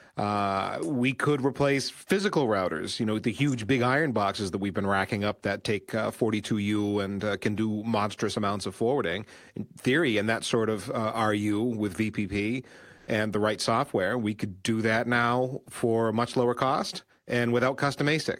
uh, we could replace physical routers, you know, the huge big iron boxes that we've been racking up that take uh, 42U and uh, can do monstrous amounts of forwarding in theory, and that sort of uh, RU with VPP and the right software. We could do that now for much lower cost and without custom ASICs.